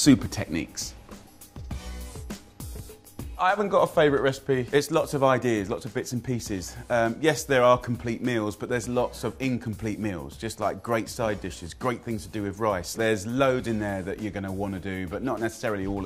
super techniques. I haven't got a favourite recipe. It's lots of ideas, lots of bits and pieces. Um, yes, there are complete meals, but there's lots of incomplete meals, just like great side dishes, great things to do with rice. There's loads in there that you're going to want to do, but not necessarily all at